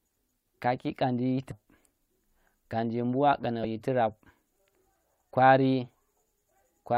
kaki kandi yiti ganje mu wa kangha yiti rab kwari